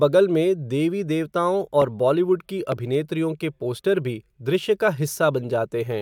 बगल में, देवी देवताओं, और बॉलीवुड की अभिनेत्रियों के पोस्टर भी, दृश्य का हिस्सा बन जाते हैं